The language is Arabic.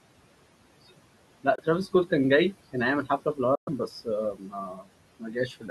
لا ترافيس سكوت كان جاي كان هيعمل حفله في الهرم بس آه، ما ما جاش في